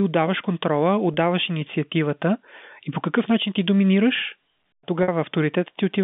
отдаваш контрола, отдаваш инициативата и по какъв начин ти доминираш, тогава авторитетът ти отива